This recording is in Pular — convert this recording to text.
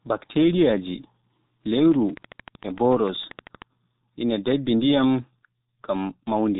Bakteriiji, lewru, e mboros ina ɗaɓɓi ndiyam ngam mawnude.